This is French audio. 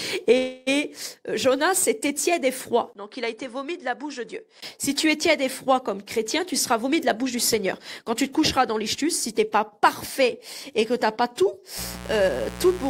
et euh, Jonas était tiède et froid, donc il a été vomi de la bouche de Dieu. Si tu es tiède et froid comme chrétien, tu seras vomi de la bouche du Seigneur. Quand tu te coucheras dans l'Ichtus, si t'es pas parfait et que t'as pas tout, euh, tout pour, pour